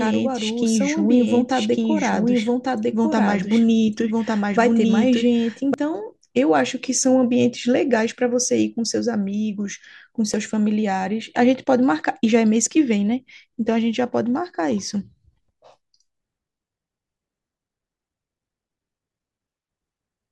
Caruaru, são ambientes que em junho vão estar decorados, vão estar mais bonitos, vai ter mais gente. Então eu acho que são ambientes legais para você ir com seus amigos, com seus familiares. A gente pode marcar, e já é mês que vem, né? Então a gente já pode marcar isso.